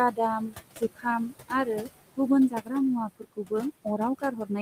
बादाम, जुखाम आरो गुबुन जाग्रा मुवाफोरखौबो अराव गारहरनाय